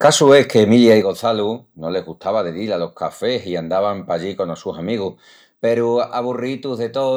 Casu es que Milia i Goçalu no les gustava de dil alos cafés i andavan pallí conos sus amigus, peru aburriítus de tó